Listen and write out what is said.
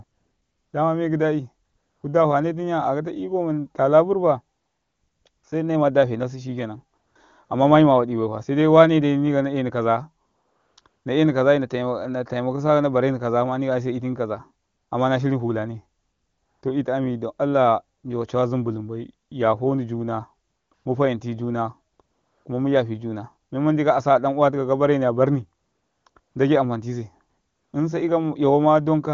dama mey gidai kudafane tum ya a akata ma tala burba se nnaima dafenasi shikenan amma ma yama wadi baifa sedai wanene na eni kaza na eni kaza na tema saka nabre kaza ma nik aise yntiki kaza aima nashiri mafalane to inta ami don allah ndoka cawa zumbulumbai yafani juna mufayinti juna kuma muyafoni juna mem mandi ka asa adanawa tikau kabareni 'yabarni ndage am fantise insa ika 'yawama don ka